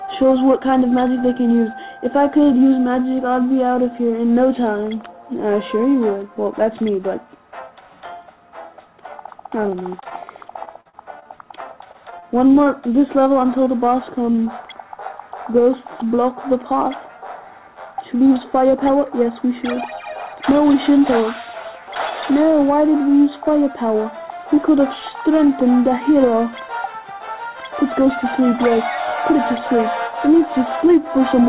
shows what kind of magic they can use. If I could use magic, I'd be out of here in no time. Uh, sure you would. Well, that's me, but... I don't know. One more this level until the boss comes. Ghosts block the path. Should we use firepower? Yes, we should. No, we shouldn't have. No, why did we use firepower? We could have strengthened the hero. Put goes to sleep, yes. Put it to sleep. It needs to sleep for some